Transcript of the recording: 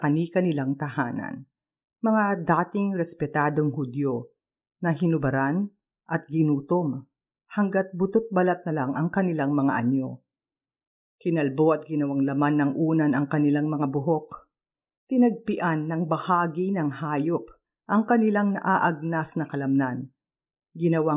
kani-kanilang tahanan. Mga dating respetadong Hudyo na hinubaran at ginutom hanggat butot balat na lang ang kanilang mga anyo. Kinalbo at ginawang laman ng unan ang kanilang mga buhok. Tinagpian ng bahagi ng hayop ang kanilang naaagnas na kalamnan. Ginawang